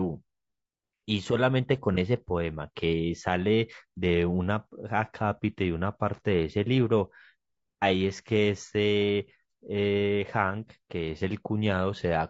Y solamente con ese poema que sale de una acápite y una parte de ese libro, ahí es que este eh, Hank, que es el cuñado, se da